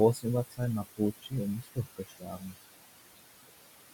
großen Überzahl Mapuche in die Flucht geschlagen.